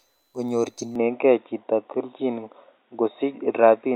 konyorchinen kei chito kelchin kosich rabinik